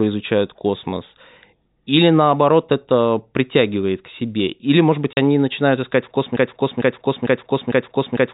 изучают космос. Или наоборот это притягивает к себе? Или, может быть, они начинают искать в космосе